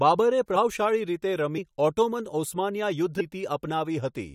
બાબરે પ્રભાવશાળી રીતે રમી ઓટોમન ઓસ્માનીયા યુદ્ધનીતિ અપનાવી હતી.